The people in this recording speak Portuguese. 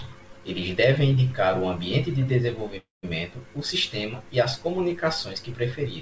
Eles devem indicar o ambiente de desenvolvimento, o sistema e as comunicações que preferirem.